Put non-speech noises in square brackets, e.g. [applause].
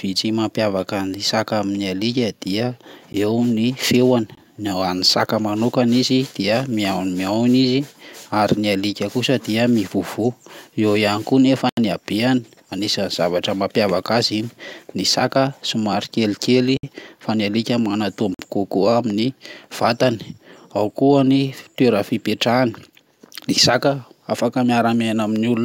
mampiavaka ny saka amin'ny alika dia, eo ny feoany raha hoan'ny saka manokana dia miao miaona izy ary ny alika kosa dia mivovoha, eo iany koa nefa ny habehany anisan'ny zavatra mampiavaka azy iny, ny saka somary kelikely fa ny alika manatombo kokoa amin'ny vatany, ao ko ny toera fimpetrahany [noise] ny saka afaka miara miaina amin'olona